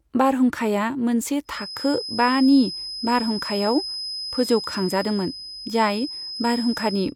बारहुंखाया मोनसे थाखो बानि बारहुंखायाव फोजौखांजादोंमोन, जाय बारहुंखानि